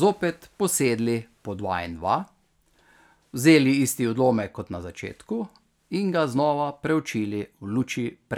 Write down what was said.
zopet posedli po dva in dva, vzeli isti odlomek kot na začetku in ga znova preučili v luči